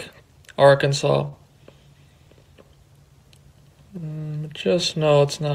Arkansas. just know it's not